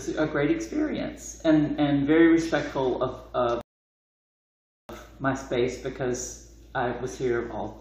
a great experience and, and very respectful of, of my space because I was here all,